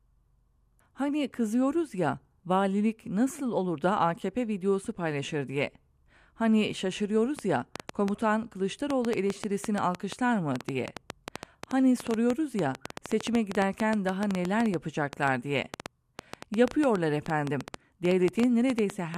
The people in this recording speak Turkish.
Hani kızıyoruz ya valilik nasıl olur da AKP videosu paylaşır diye. Hani şaşırıyoruz ya komutan Kılıçdaroğlu eleştirisini alkışlar mı diye. Hani soruyoruz ya seçime giderken daha neler yapacaklar diye. Yapıyorlar efendim. Devletin neredeyse